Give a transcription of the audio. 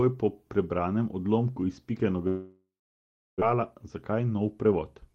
po prebranem odlomku iz Pike vprašala, zakaj nov prevod.